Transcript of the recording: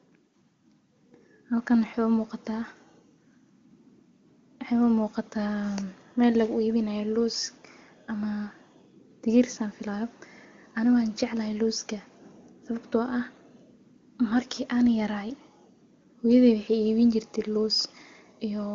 Halkan muxu muqata ah muqataa meel lagu iibinayo loos ama tigiri saan filaya. Anigu waa jaclehaya looska sababtoo ah markii aan yaray. hooyeydi waxay iibiin jirtay loos iyo